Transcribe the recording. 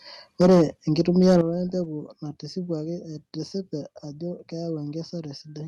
Ore enkitumiaroto empeku natisipwaki entisipa ajo keyau enkesare sidai.